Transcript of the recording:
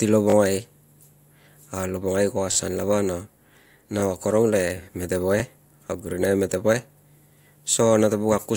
i lovongai a lovongai ko asan lava. Na nau akorong le metevoa, kag rina e metevoa so nate buk akus